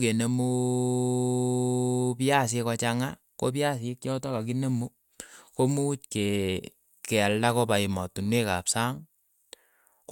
kenemu piasiik kochang'a, ko piasiik chotok ka ki nemu, ko muuch ke kealda kopa emootinwek ap sang, ko